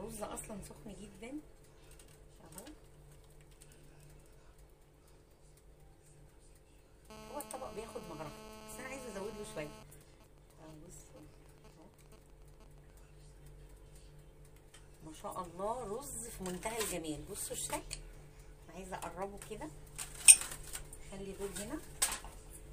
الرز اصلا سخن جدا بياخد مغرفه بس انا عايزه ازود له شويه بصوا ما شاء الله رز في منتهى الجمال بصوا الشكل عايزه اقربه كده خلي دول هنا